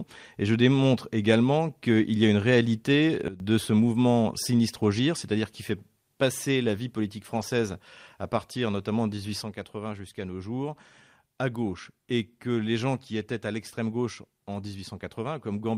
et je démontre également qu'il y a une réalité euh, de ce mouvement sinistre cest c'est-à-dire qui fait passer la vie politique française à partir notamment de 1880 jusqu'à nos jours à gauche et que les gens qui étaient à l'extrême gauche en 1880, comme Gambetta et